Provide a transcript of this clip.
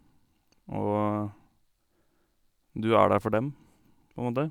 Og du er der for dem, på en måte.